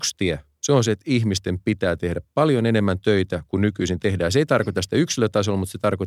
yksi tie. Se on se, että ihmisten pitää tehdä paljon enemmän töitä kuin nykyisin tehdään. Se ei tarkoita sitä yksilötasolla, mutta se tarkoittaa